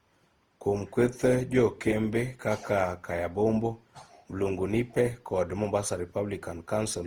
kuom kweth jokembe kaka Kaya Bombo, Mlungu Nipe kod Mombasa Republican Council